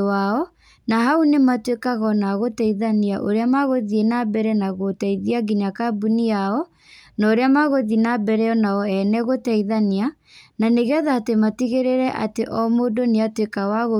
wao, na hau ona nĩ matuĩkaga ona agũteithania ũrĩa magũthiĩ na mbere na gũteithia nginya kambuni yao, no rĩa megũthiĩ na mbere onao ene gũteithania, na nĩgetha atĩ matigĩrĩre atĩ o mũndũ nĩ atuĩka wa